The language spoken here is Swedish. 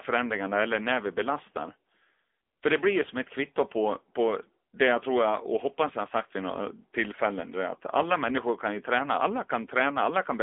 förändringarna eller när vi belastar. För det blir ju som ett kvitto på, på det jag tror jag och hoppas jag har sagt vid några tillfällen, det är att alla människor kan ju träna, alla kan träna, alla kan